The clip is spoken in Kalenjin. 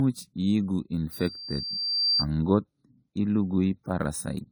imuch iigu infected angot ilugui parasite